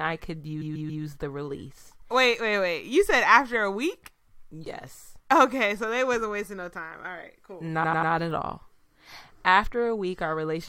I could use the release. Wait, wait, wait. You said after a week? Yes. Okay, so they wasn't wasting no time. All right, cool. Not at all. After a week, our relationship